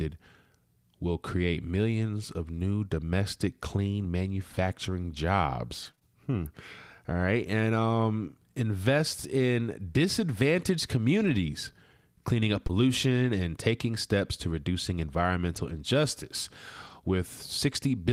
will create millions of new domestic clean manufacturing jobs. Hmm. All right. And um, invest in disadvantaged communities, cleaning up pollution and taking steps to reducing environmental injustice with 60